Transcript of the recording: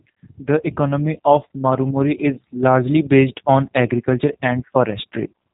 The economy of Marumori is largely based on agriculture and forestry.